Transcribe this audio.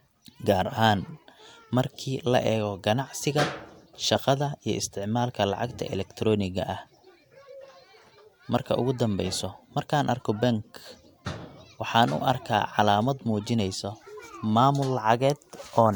gaar ahaan markii la eego ganacsiga, shaqada, iyo isticmaalka lacagta electronic ga ah. Marka ugu dambeyso, markaan arko BANK, waxaan u arkaa calaamad muujinayso maamul lacageed oo